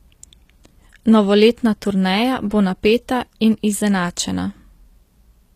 Novoletna turneja bo napeta in izenačena.